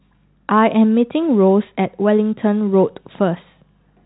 I am meeting Rose at Wellington Road first